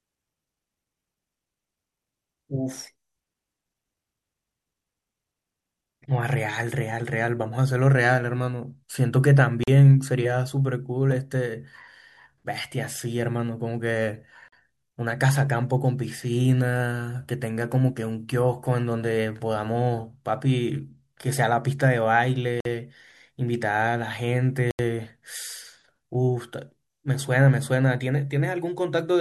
Uf, no, real, real, real. Vamos a hacerlo real, hermano. Siento que también sería súper cool este bestia así, hermano. Como que una casa campo con piscina, que tenga como que un kiosco en donde podamos, papi, que sea la pista de baile, invitar a la gente. Uf, ta- me suena, me suena. ¿Tienes, tienes algún contacto